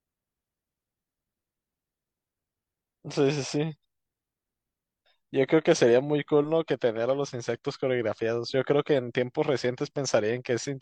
Sí, sí, sí. Yo creo que sería muy cool, ¿no? Que tener a los insectos coreografiados. Yo creo que en tiempos recientes pensarían que es